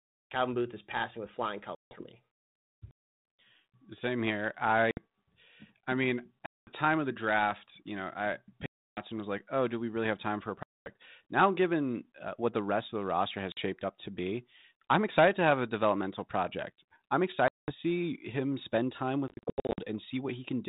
Calvin Booth is passing with flying colors me. Same here. I I mean, time of the draft, you know, I, Peyton Watson was like, "Oh, do we really have time for a project?" Now, given uh, what the rest of the roster has shaped up to be, I'm excited to have a developmental project. I'm excited see him spend time with the gold and see what he can